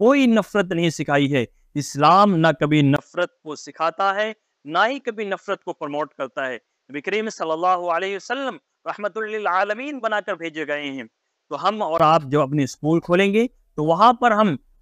कोई नफरत नहीं सिखाई है इस्लाम ना कभी नफरत को सिखाता है ना ही कभी नफरत को प्रमोट करता है नबी करीम सल्लल्लाहु अलैहि वसल्लम रहमतुल्लिल बनाकर भेजे गए हैं तो हम और आप जब अपने स्कूल खोलेंगे तो वहाँ पर हम